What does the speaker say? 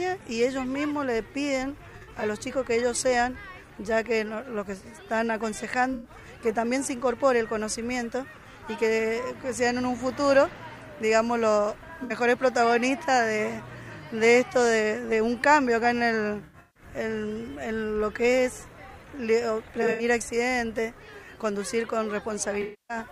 y ellos mismos le piden a los chicos que ellos sean, ya que lo que están aconsejando, que también se incorpore el conocimiento y que, sean en un futuro, digamos, los mejores protagonistas de, esto, de, un cambio acá en, el, en lo que es prevenir accidentes, conducir con responsabilidad